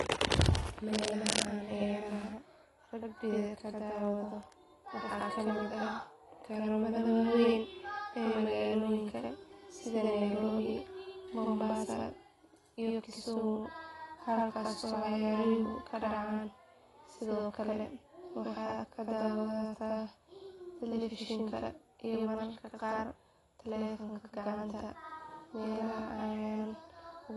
Meelaha aan ciyaaraha rugby-da ka daawado waxaa ka mid ah garoomada waaweyn ee magaalooyinka sida nairobi mombasa iyo kisumu halkaas oo ciyaaruhu ka dhacaan sidoo kale waxaan ka daawadaa telefishinka iyo mararka qaar taleefanka gacanta meelahan ayaan ugu